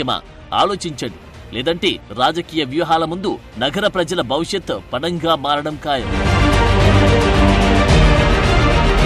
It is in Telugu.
ముఖ్యమా ఆలోచించండి లేదంటే రాజకీయ వ్యూహాల ముందు నగర ప్రజల భవిష్యత్ పడంగా మారడం ఖాయం